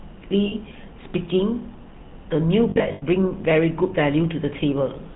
speaking the new flats bring very good value to the table